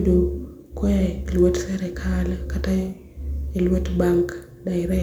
bedo ko oa e lwet sirkal kata e lwet bank direct